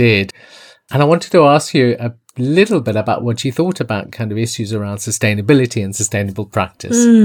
did. And I wanted to ask you a little bit about what you thought about kind of issues around sustainability and sustainable practice. Mm.